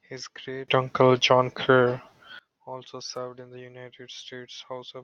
His great uncle John Kerr also served in the United States House of